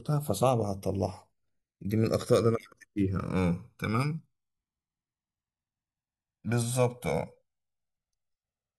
وبتاع فصعب هتطلعها دي من الأخطاء اللي أنا وقعت فيها اه تمام بالظبط اه